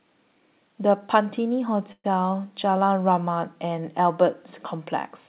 The Patina Hotel Jalan Rahmat and Albert Complex